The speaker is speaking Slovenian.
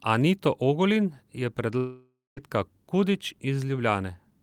Anito Ogulin je predlagala Metka Kudič iz Ljubljane.